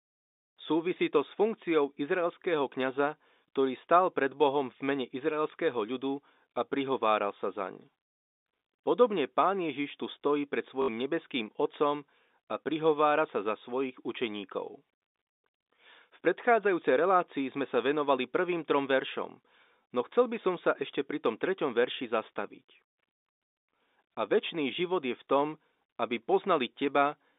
Súvisí to s funkciou izraelského kňaza, ktorý stál pred Bohom v mene izraelského ľudu a prihováral sa zaň. Podobne pán Ježiš tu stojí pred svojim nebeským Otcom a prihovára sa za svojich učeníkov. V predchádzajúcej relácii sme sa venovali prvým trom veršom, No chcel by som sa ešte pri tom treťom verši zastaviť. A väčší život je v tom, aby poznali teba,